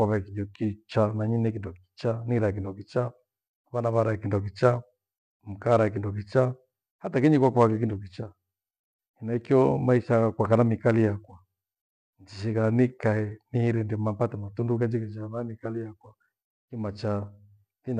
vae kijo kicha, nanyi nikindo kichaa. Nilae kindo kichaa vana varae kindokicha, mka arae kindo kicha. Hata kenyiko kwake kindo kichaa henaicho maisha ghakwa kana miikalie yakwa. Njichishigha nikae nihirindima nipate matundu ngenji ngenji hava niikalie hakwa kimacha